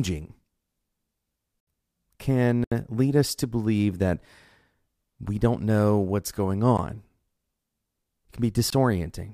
can lead us to believe that we don't know what's going on. It can be disorienting.